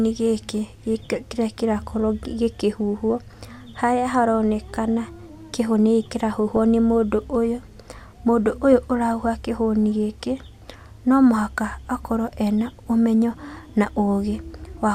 gĩkĩ kĩrĩa kĩrakorwo gĩkĩhuhwo, harĩa haronekana kĩhuni gĩkĩ kĩrahuhwo nĩ mũndũ ũyũ. Mũndũ ũyũ ũrahuha kĩhũni gĩkĩ no mũhaka akorwo ena ũmenyo na ũgĩ wa